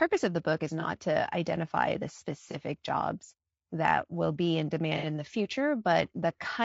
purpose of the book is not to identify the specific jobs that will be in demand in the future, but the kinds